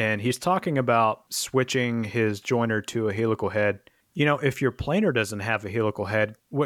And he's talking about switching his joiner to a helical head. You know, if your planer doesn't have a helical head, what